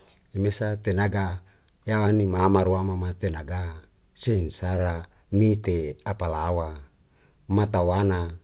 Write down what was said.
i mesa tenaga ya ni mama rua mama tenaga sengsara mite apalawa matawana